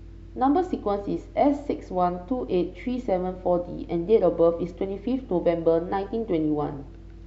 number sequence is S six one two eight three seven four D and date of birth is twenty five November nineteen twenty one